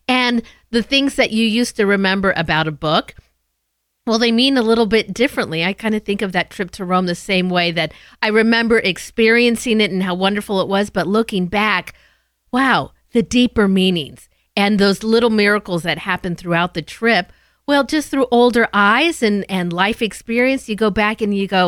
And the things that you used to remember about a book, well, they mean a little bit differently. I kind of think of that trip to Rome the same way that I remember experiencing it and how wonderful it was, but looking back, wow, the deeper meanings and those little miracles that happened throughout the trip. Well, just through older eyes and, and life experience, you go back and you go,